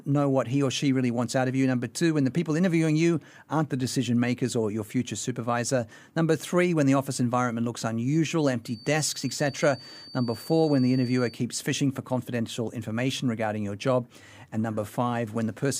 know what he or she really wants out of you. Number two, when the people interviewing you aren't the decision makers or your future supervisor. Number three, when the office environment looks unusual, empty desks, etc. Number four, when the interviewer keeps fishing for confidential information regarding your job. And number five, when the person